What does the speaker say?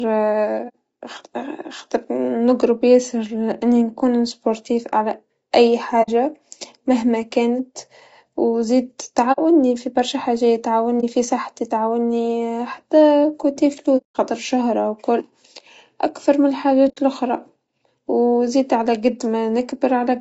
العلم إني ما بفهم لا بالرياضة ولا بالفن، لاني موهوبة بالفن ولا اني رياضية مخضرمة مثل ما بيحكوا، لكن لو إخترنا أضعف الإيمان راح أكون رياظية ،طايرة، جول بول أو كرة قدم، أي شي جدم من هذا